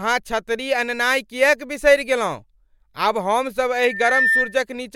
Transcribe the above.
अहाँ छतरी अननाय किएक बिसरि गेलहुँ? आब हमसभ एहि गरम सूरूज क नीचाँ